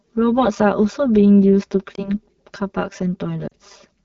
robots are also being used to clean car parks and toilets